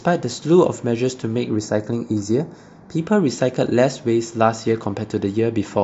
despite the slew of measures to make recycling easier people recycled less waste last year compared to the year before